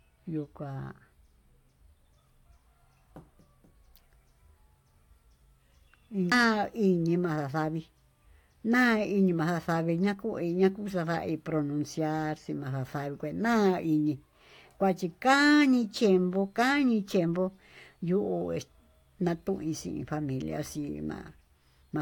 yu'u kuá ñina'a inima xaxavi ma'a iniva xaxavii na'a kuu iñii nakuu xadaví pronunciar ximaxa xavíi iñi kuachi kanñii chenvo'o kañii chenbuu yuu natuin xii familia tima'a